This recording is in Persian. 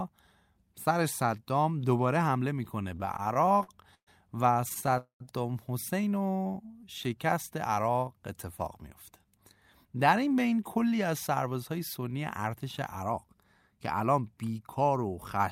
سر صدام دوباره حمله میکنه به عراق و صدام حسین و شکست عراق اتفاق میفته در این بین کلی از سربازهای سنی ارتش عراق که الان بیکار و